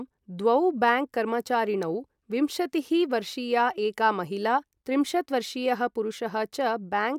द्वौ बाङ्क् कर्मचारिणौ, विंशतिः वर्षीया एका महिला, त्रिंशत् वर्षीयः पुरुषः च बाङ्क्